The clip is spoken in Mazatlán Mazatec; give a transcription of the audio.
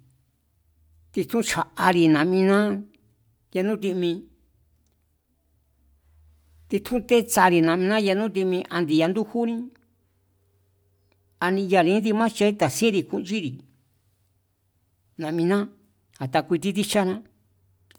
titjún chja̱'ari̱ na̱'miná yanú timi, titjún tétsari̱ na̱'miná yanú timi a ndi̱ya ndújúní, a niyari̱ní timájchají, ta̱síénri̱ jkunchíri̱ na̱'miná a̱nda kui títsíjcháná